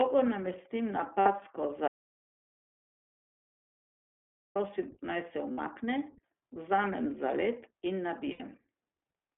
Žogo namestim na packo za prosim, naj se umakne, vzamem zalet in nabijem.